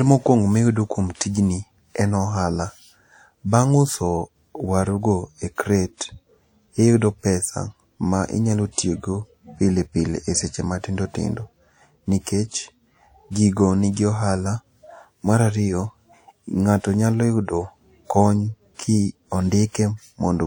mokwongo miyudo kuom tijni en ohala. Bang' uso warugo e crate, iyudo pesa ma inyalo tiyogo pile pile e seche matindo tindo, nikech gigo nigi ohala. Mar ariyo, ng'ato nyalo yudo kony kondike mondo